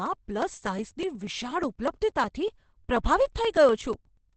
Plus સાઈઝની વિશાળ ઉપલબ્ધતાથી પ્રભાવિત થઈ ગયો છું.